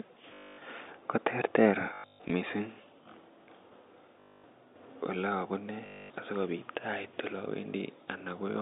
nii koterter missing oleobune asikopit ait oleowendii ana ko